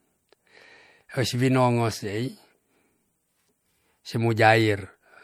es winongos ye ei semujair,